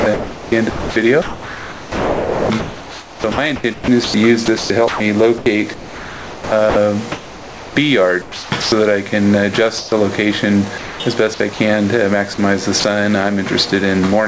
at the end of this video. Um, so my intention is to use this to help me locate uh, bee yards so that I can adjust the location as best I can to maximize the sun. I'm interested in morning